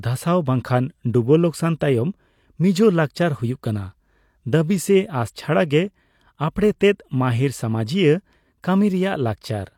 ᱚᱛᱫᱷᱟᱥᱟᱣ ᱵᱟᱝᱠᱷᱟᱱ ᱰᱩᱵᱟᱹ ᱞᱚᱠᱥᱟᱱ ᱛᱟᱭᱚᱢ ᱢᱤᱡᱳ ᱞᱟᱠᱪᱟᱨ ᱦᱩᱭᱩᱜ ᱠᱟᱱᱟ ᱫᱟᱹᱵᱤ ᱥᱮ ᱟᱸᱥ ᱪᱷᱟᱰᱟ ᱜᱮ ᱟᱸᱯᱲᱮᱛᱮᱛ ᱢᱟᱹᱦᱤᱨ ᱥᱟᱢᱟᱡᱤᱭᱟᱹ ᱠᱟᱹᱢᱤ ᱨᱮᱭᱟᱜ ᱞᱟᱠᱪᱟᱨ ᱾